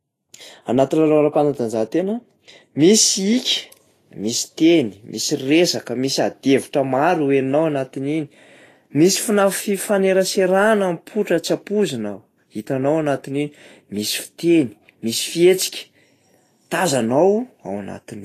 anaty lalao ara-panatanjahantena misy hika, misy teny, misy resaka, misy ady hevitra maro ho henonao anatin'iny, misy fina- fifaneraserana mipoitra tsy ampoizina hitanao anatin'iny. Misy fiteny, misy fihetsika tazanao ao anatin'iny.